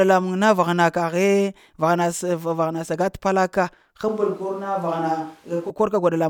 lamuŋ na vahana kahe, vahana kahe vahana saga t’ palak ka, həmbol kor na vahana, kor ka gwaɗa lamuŋ